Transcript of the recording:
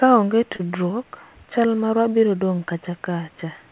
kaonge tudruok ,chal marwa biro dong' kacha kacha